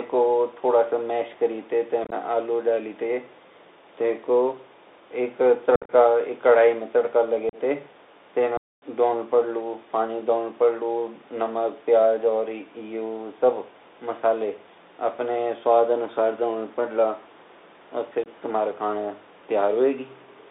वेते त्योल मा फ्राई करि ते बंडोदा ची।